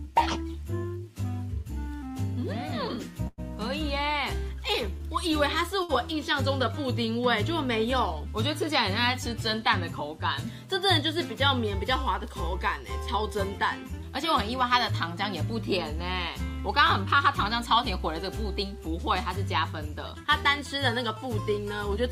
为它是我印象中的布丁味，就没有。我觉得吃起来很像在吃蒸蛋的口感，这真的就是比较绵、比较滑的口感呢，超蒸蛋。而且我很意外，它的糖浆也不甜呢。我刚刚很怕它糖浆超甜毁了这个布丁，不会，它是加分的。它单吃的那个布丁呢，我觉得